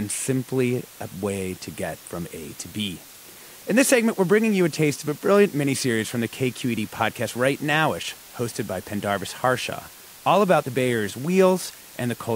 simply a way to get from A to B. In this segment, we're bringing you a taste of a brilliant miniseries from the KQED podcast Right Nowish, hosted by Pendarvis Harshaw, all about the Bay Area's wheels and the